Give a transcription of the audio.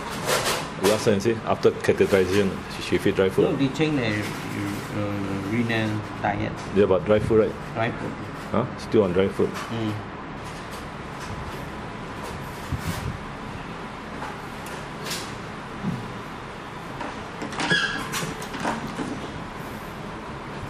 Yes sir, You and see after catheterization she, she feed dry food. No, they change the uh, uh, renal diet. Yeah, but dry food right. Dry food. Huh? Still on dry food. Mm.